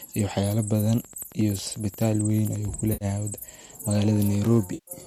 iyo waxyala bathan iyo isbitaal weeyn ayu leeyahay wadanka magalada Nairobi